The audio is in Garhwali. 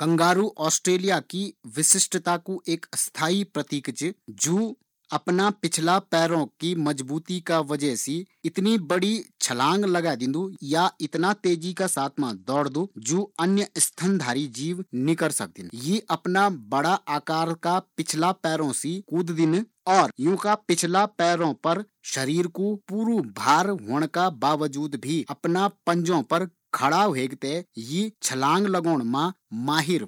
कंगारू ऑस्ट्रेलिया की विशिष्टता कु एक प्रतीक च जु अपना पिछला पैरो की मदद सी इतनी लम्बी या बड़ी छलांग लगे दिंदु जु अन्य जानवर नी करि सकदिन